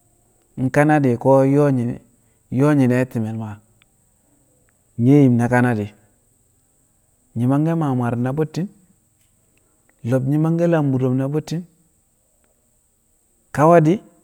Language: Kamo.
kanadi̱ ko̱ yo̱o̱ nyine nƴo̱o̱ nyine ti̱me̱l nu̱bu̱ Maa nyi̱ we̱ yim na kanadi̱ nyi̱ mangke̱ maa mwari̱n na bu̱tti̱n lo̱b nyi̱ mangke̱ lam bu̱ro̱m na bu̱tti̱n ka we̱ di̱